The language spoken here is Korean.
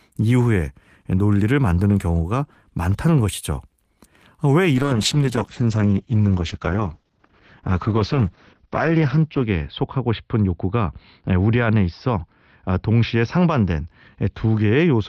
이후에 논리를 만드는 경우가 많다는 것이죠. 어, 왜 이런 심리적 현상이 있는 것일까요? 아, 그것은 빨리 한쪽에 속하고 싶은 욕구가 예, 우리 안에 있어 아, 동시에 상반된 두 개의 요소를